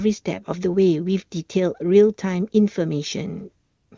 step of the way with detailed real time information